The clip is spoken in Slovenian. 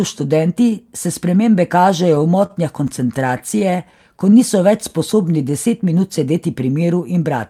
s študenti se spremembe kažejo v motnjah koncentracije, ko niso več sposobni deset minut sedeti pri miru in